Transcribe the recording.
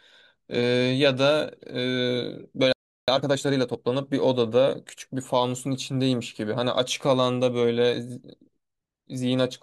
e, ya da e, böyle arkadaşlarıyla toplanıp bir odada küçük bir fanusun içindeymiş gibi. Hani açık alanda böyle zi- zihin